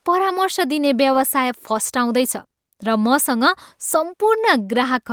परामर्श दिने व्यवसाय फस्टाउँदै छ, र मसँग सम्पूर्ण ग्राहकहरूको